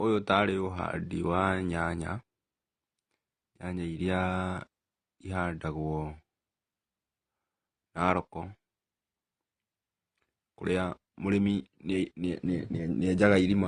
ũyũ ta rĩ ũhandi wa nyanya, nyanya iria ihandagwo Narok, kũrĩa mũrĩmi nĩ enjaga irima